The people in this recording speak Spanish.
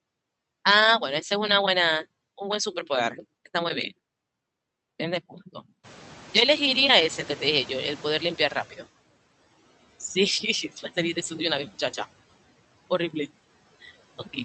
Ah, bueno, ese es una buena, un buen superpoder. Está muy bien. Tienes punto. Yo elegiría ese que te dije yo, el poder limpiar rápido. Sí, va a salir eso de una vez, muchacha. Horrible. Ok.